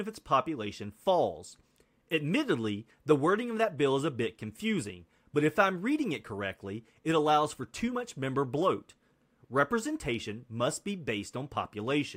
if its population falls. Admittedly, the wording of that bill is a bit confusing, but if I'm reading it correctly, it allows for too much member bloat. Representation must be based on population.